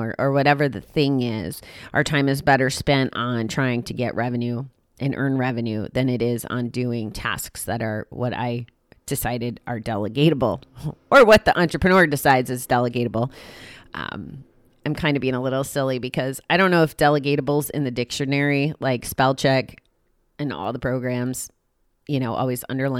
or, or whatever the thing is, our time is better spent on trying to get revenue and earn revenue than it is on doing tasks that are what I decided are delegatable or what the entrepreneur decides is delegatable. Um, I'm kind of being a little silly because I don't know if delegatables in the dictionary, like spell check and all the programs, you know, always underline